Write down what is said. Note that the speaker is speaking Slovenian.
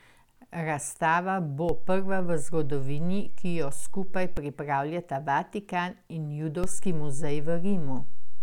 Razstava bo prva v zgodovini, ki jo skupaj pripravljata Vatikan in Judovski muzej v Rimu.